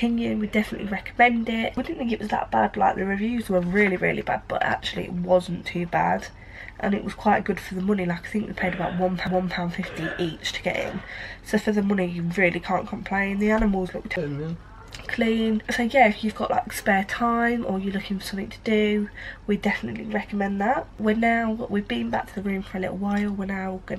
opinion. We definitely recommend it. We didn't think it was that bad. Like the reviews were really, really bad, but actually it wasn't too bad and it was quite good for the money like I think we paid about £1.50 each to get in so for the money you really can't complain the animals looked yeah, clean. So yeah, if you've got like spare time or you're looking for something to do, we definitely recommend that. We're now, we've been back to the room for a little while, we're now gonna